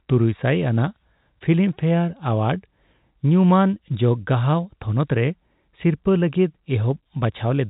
ᱛᱩᱨᱩᱭ ᱥᱟᱭ ᱟᱱᱟᱜ ᱯᱷᱤᱞᱤᱢ ᱯᱷᱮᱭᱟᱨ ᱮᱣᱟᱨᱰᱥ ᱧᱩᱢᱢᱟᱱ ᱡᱚᱜ ᱜᱟᱦᱟᱣ ᱛᱷᱚᱱᱚᱛ ᱨᱮ ᱥᱤᱨᱯᱟᱹ ᱞᱟᱹᱜᱤᱫ ᱮᱦᱚᱵ ᱵᱟᱪᱷᱟᱣ